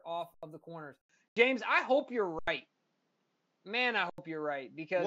off of the corners. James, I hope you're right. Man, I hope you're right because.